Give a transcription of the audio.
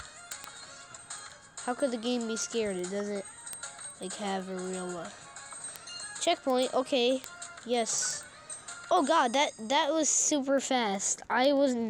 How could the game be scared? It doesn't like have a real life. Uh, checkpoint, okay. Yes. Oh god, that that was super fast. I was